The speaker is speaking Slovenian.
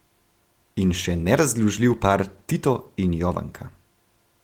In še nerazdružljiv par Tito in Jovanka.